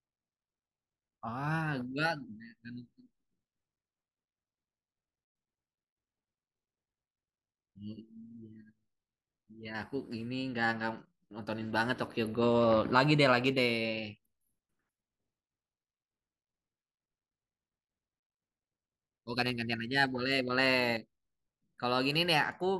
Ah, gua kan Ya, aku ini nggak nggak nontonin banget Tokyo Ghoul. Lagi deh, lagi deh. Oh, gantian-gantian aja, boleh, boleh. Kalau gini nih, aku